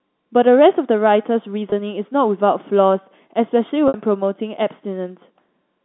but the rest of the writer's reasoning is not without flaws especially when promoting abstinence